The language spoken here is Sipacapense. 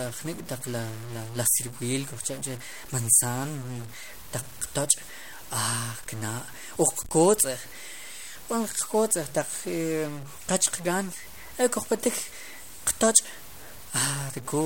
jnik la cirhueel kujcha'che mansaan taq qtoch' aa knaa' o kotz'a qb'an qkotz'a ata e e a taq qach qgaan e kuj petik qtoch' aa ri